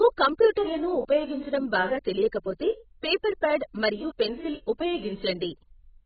కంప్యూటర్లను ఉపయోగించడం బాగా తెలియకపోతే, పేపర్ ప్యాడ్ మరియు పెన్సిల్ ఉపయోగించండి.